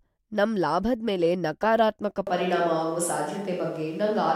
ನಮ್ ಲಾಭದ್ಮೇಲೆ ನಕಾರಾತ್ಮಕ ಪರಿಣಾಮ ಆಗೋ ಸಾಧ್ಯತೆ ಬಗ್ಗೆ ನಂಗ್